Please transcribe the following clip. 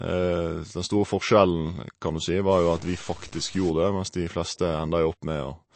S Den store forskjellen, kan du si, var jo at vi faktisk gjorde det, mens de fleste ender jo opp med å